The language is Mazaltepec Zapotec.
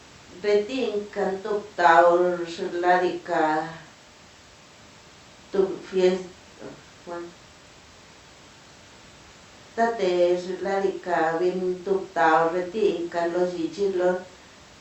retin kan to tawx ladika to fiest bueno kan ben taw ridikin okan lo llichi loi